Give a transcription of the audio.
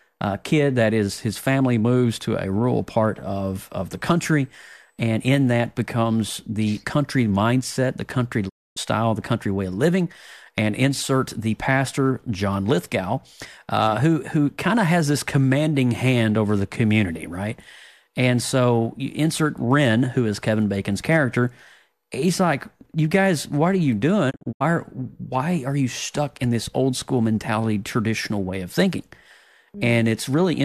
uh, kid that is his family moves to a rural part of, of the country and in that becomes the country mindset the country lifestyle the country way of living and insert the pastor John Lithgow, uh, who who kind of has this commanding hand over the community, right? And so you insert Ren, who is Kevin Bacon's character. He's like, "You guys, what are you doing? Why why are you stuck in this old school mentality, traditional way of thinking?" Mm-hmm. And it's really